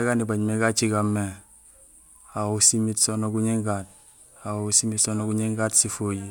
gan ibaaj mé gacigaam mé, ahu simiit guñéén gaat, ahu simiit guñéén gaat sifojiir.